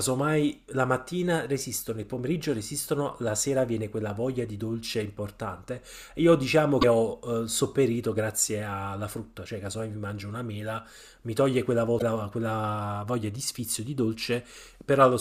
casomai la mattina resistono, il pomeriggio resistono, la sera viene quella voglia di dolce importante. Io diciamo che ho eh, sopperito grazie alla frutta, cioè casomai mi mangio una mela, mi toglie quella, volt- quella- quella voglia di sfizio di dolce, però allo